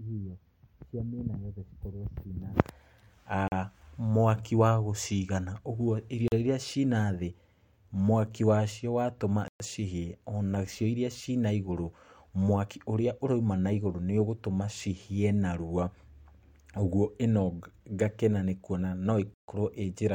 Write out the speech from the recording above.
irio cia mĩena yothe cikorwo cina, aah, mwaki wa gũcigana, ũguo irio iria cina thĩ, mwaki wacio watũma cihĩe, onacio iria cinaigũrũ, mwaki ũrĩa ũraima na igũrũ, nĩ ũgũtũma cihĩe na ruwa, ũguo ĩno ngakena nĩ kuona no ĩkorwo ĩ njĩra